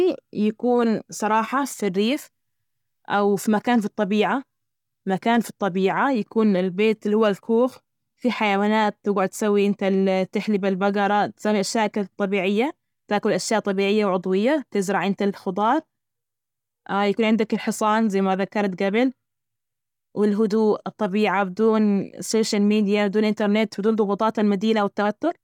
يكون صراحة فى الريف، أو في مكان في الطبيعة، مكان في الطبيعة، يكون البيت إللي هو الكوخ في حيوانات، تجعد تسوي إنت ال تحلب البجرة، تسوي أشياء طبيعية، تأكل أشياء طبيعية وعضوية، تزرع أنت الخضار. يكون عندك الحصان زي ما ذكرت جبل والهدوء، الطبيعة بدون سوشيال ميديا، بدون إنترنت، بدون ضغوطات المدينة والتوتر.